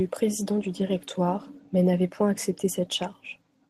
président du directoire, mais n'avait point accepté cette charge.